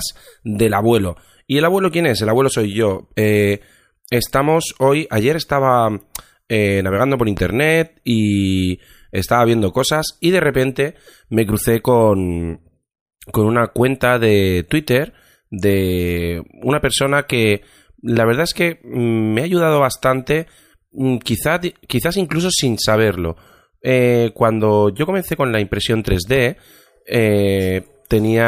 del abuelo. ¿Y el abuelo quién es? El abuelo soy yo. Eh, estamos hoy, ayer estaba eh, navegando por internet y estaba viendo cosas y de repente me crucé con, con una cuenta de Twitter de una persona que la verdad es que mm, me ha ayudado bastante, mm, quizás, quizás incluso sin saberlo. Eh, cuando yo comencé con la impresión 3D, eh, tenía.